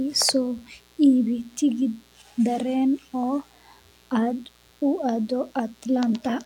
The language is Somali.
soo iibi tigidh tareen oo aad ku aado Atlanta